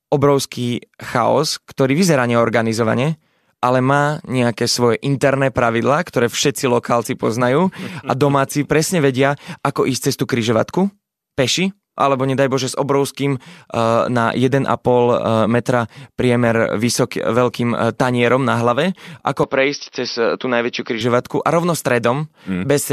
Obrovský chaos, ktorý vyzerá neorganizovane, ale má nejaké svoje interné pravidlá, ktoré všetci lokálci poznajú a domáci presne vedia, ako ísť cez tú kryžovatku, peši, alebo nedaj Bože s obrovským eh, na 1,5 eh, metra priemer vysok, veľkým eh, tanierom na hlave, ako prejsť cez tú najväčšiu križovatku a rovno stredom, mm. bez